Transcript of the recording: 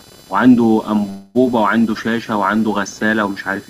وعنده أنبوبة وعنده شاشة وعنده غسالة ومش عارف